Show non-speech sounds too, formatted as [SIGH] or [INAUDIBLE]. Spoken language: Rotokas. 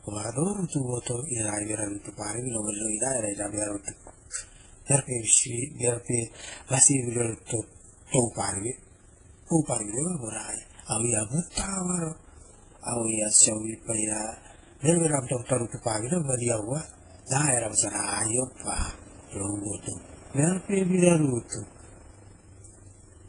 uva roruto votoa ira ragi vera rutu pa reveira. [HESITATION] uvare roira era era ragai vearitapareveira, vearopie vasi vira rutu toupareveira, pou paroviroreira vo ragai aueia vutaoaro aueia osia uvuipa ra eraia vutavuta rutu pavera vovaia riaua eraera vosiara aiopa era uuoto vearopie vira rutu.